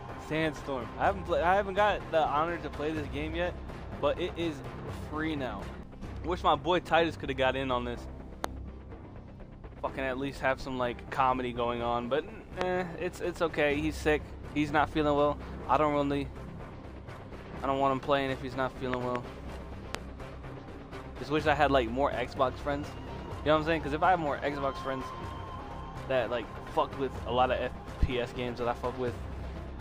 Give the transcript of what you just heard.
Sandstorm. I haven't played. I haven't got the honor to play this game yet, but it is free now. Wish my boy Titus could have got in on this. Fucking at least have some like comedy going on, but eh, it's it's okay. He's sick. He's not feeling well. I don't really. I don't want him playing if he's not feeling well. Just wish I had like more Xbox friends. You know what I'm saying? Because if I have more Xbox friends that like fucked with a lot of FPS games that I fuck with,